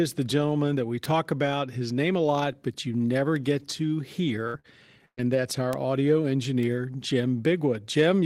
is the gentleman that we talk about, his name a lot, but you never get to hear. And that's our audio engineer, Jim Bigwood. Jim,